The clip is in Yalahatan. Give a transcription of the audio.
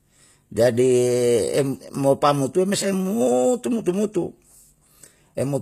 Jadi mo pamutue me semmutu mutu mutu mutu, emutu